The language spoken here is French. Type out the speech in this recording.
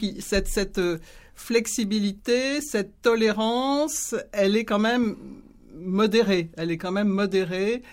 cette flexibilité, cette tolérance, elle est quand même modérée. Elle est quand même modérée.